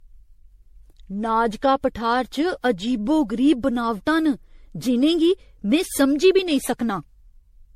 नाजका पठार च अजीबो गरीब बनावटां न जि'नें गी में समझी बी नेईं सकनां!